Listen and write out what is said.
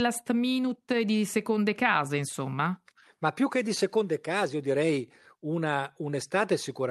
last minute di seconde case, insomma? Ma più che di seconde case, io direi una, un'estate